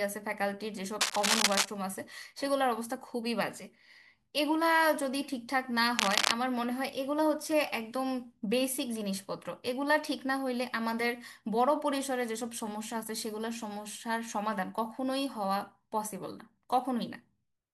আছে ফ্যাকাল্টির যেসব common washroom আছে সেগুলোর অবস্থা খুবই বাজে এগুলা যদি ঠিকঠাক না হয় আমার মনে হয় এগুলা হচ্ছে একদম বেসিক জিনিসপত্র এগুলা ঠিক না হইলে আমাদের বড় পরিসরে যেসব সমস্যা আছে সেগুলোর সমস্যার সমাধান কখনোই হওয়া পসিবল না কখনোই না